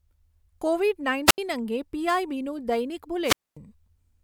Covid nineteen અંગે પીઆઈબીનું દૈનિક બુલેટિન